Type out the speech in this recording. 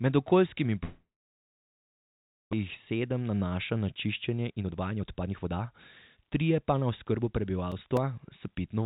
Med okoljskimi jih sedem nanaša na čiščenje in odvajanje odpadnih voda, trije pa na oskrbo prebivalstva s pitno